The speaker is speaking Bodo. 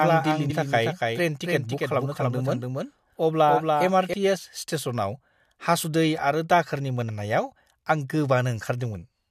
जेब्ला आं दिल्लीनि थाखाय ट्रेन टिकेट बुक खालामनो थांदोंमोन, अब्ला एम.आर.टी.एस. स्टेशनआव हासुदै आरो दाखोरनि मोनामनायाव आं गोबानो ओंखारदोंमोन!